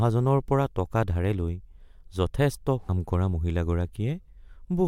মহাজনৰ পৰা টকা ধাৰে লৈ যথেষ্ট কাম কৰা মহিলাগৰাকীয়ে